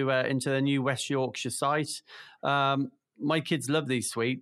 uh, into their new West Yorkshire site. Um, my kids love these sweets,